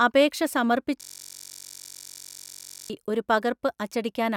അപേക്ഷ സമർപ്പിച്ച ഒരു പകർപ്പ് അച്ചടിക്കാനാകില്ല.